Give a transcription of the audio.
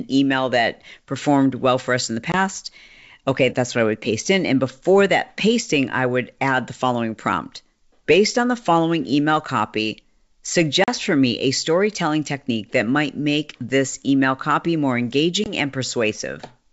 an email that performed well for us in the past. Okay, that's what I would paste in. And before that pasting, I would add the following prompt. Based on the following email copy, suggest for me a storytelling technique that might make this email copy more engaging and persuasive.